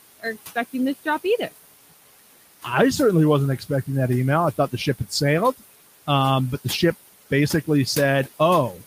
are expecting this drop either. I certainly wasn't expecting that email. I thought the ship had sailed, um, but the ship basically said, "Oh,